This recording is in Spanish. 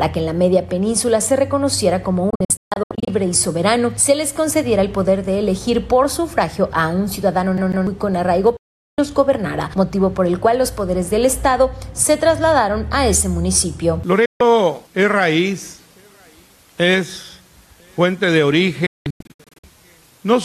para que en la media península se reconociera como un Estado libre y soberano, se les concediera el poder de elegir por sufragio a un ciudadano y con arraigo los gobernara, motivo por el cual los poderes del Estado se trasladaron a ese municipio. Loreto es raíz, es fuente de origen, no